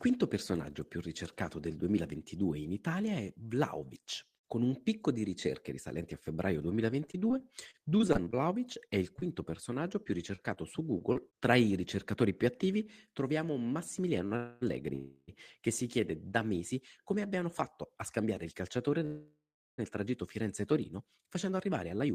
quinto personaggio più ricercato del 2022 in Italia è Vlaovic. Con un picco di ricerche risalenti a febbraio 2022, Dusan Vlaovic è il quinto personaggio più ricercato su Google. Tra i ricercatori più attivi troviamo Massimiliano Allegri, che si chiede da mesi come abbiano fatto a scambiare il calciatore nel tragitto Firenze-Torino, facendo arrivare alla